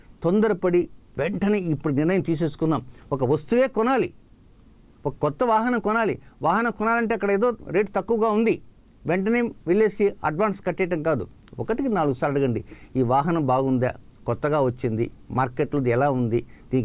తొందరపడి వెంటనే ఇప్పుడు నిర్ణయం తీసేసుకుందాం ఒక వస్తువే కొనాలి ఒక కొత్త వాహనం కొనాలి వాహనం కొనాలంటే అక్కడ ఏదో రేటు తక్కువగా ఉంది వెంటనే వెళ్ళేసి అడ్వాన్స్ కట్టేయటం కాదు ఒకటికి నాలుగు సార్లు అడగండి ఈ వాహనం బాగుందా కొత్తగా వచ్చింది మార్కెట్లో ఎలా ఉంది